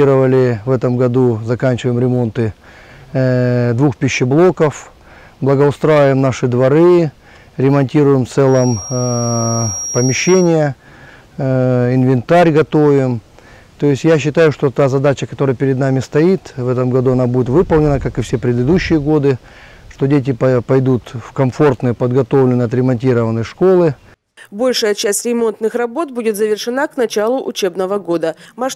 отремонтировали в этом году, заканчиваем ремонты э, двух пищеблоков, благоустраиваем наши дворы, ремонтируем в целом э, помещения, э, инвентарь готовим. То есть я считаю, что та задача, которая перед нами стоит, в этом году она будет выполнена, как и все предыдущие годы, что дети пойдут в комфортные, подготовленные, отремонтированные школы. Большая часть ремонтных работ будет завершена к началу учебного года.